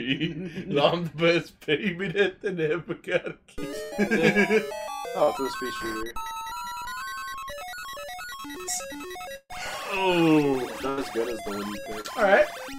me. I'm the best baby that they never got a kid. oh, it's a speed shooter. Oh. It's not as good as the one you picked. Alright.